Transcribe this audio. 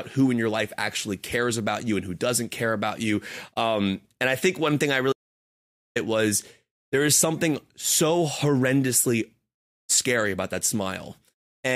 who in your life actually cares about you and who doesn't care about you. Um, and I think one thing I really it was there is something so horrendously scary about that smile,